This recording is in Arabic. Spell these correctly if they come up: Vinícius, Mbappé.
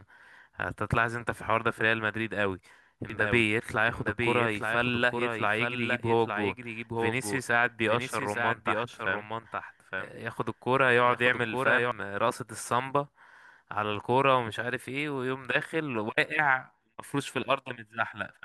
هتطلع انت في الحوار ده في ريال مدريد قوي امبابي يطلع ياخد الكره يفلق يطلع يجري يجيب هو الجون فينيسيوس قاعد بيقشر رمان تحت فاهم ياخد الكرة يقعد يعمل فاهم رقصة السامبا على الكرة ومش عارف ايه ويقوم داخل واقع مفروش في الأرض متزحلق